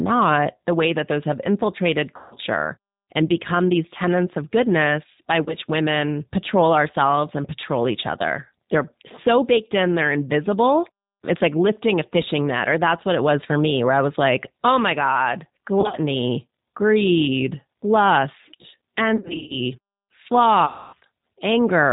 not, the way that those have infiltrated culture and become these tenants of goodness by which women patrol ourselves and patrol each other. They're so baked in, they're invisible. It's like lifting a fishing net, or that's what it was for me, where I was like, oh my God, gluttony, greed, lust, envy, sloth, anger,